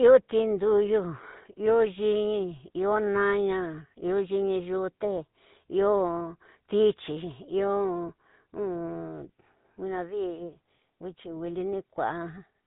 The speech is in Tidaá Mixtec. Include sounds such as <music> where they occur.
iyo tinduyu, iyo yiini, iyo naña, iyo yiini yute, iyo tityi, iyo <hesitation> iyo nwina dii wityi wili ni kua